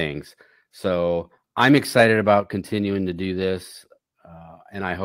things. So I'm excited about continuing to do this. Uh, and I